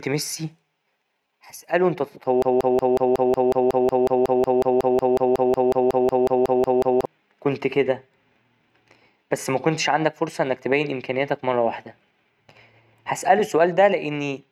ميسي هسأله انت تتطورت كنت كده بس مكنتش عندك فرصة أنك تبين إمكانياتك مرة واحدة، هسأله السؤال ده لأني